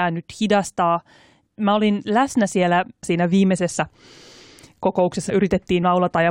nyt hidastaa, mä olin läsnä siellä siinä viimeisessä kokouksessa yritettiin laulata ja